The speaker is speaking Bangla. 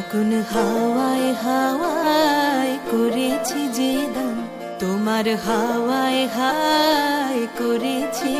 ফাগুন হাওয়ায় হাওয়ায় করেছি যে দাম তোমার হাওয়ায় হাওয়ায় করেছি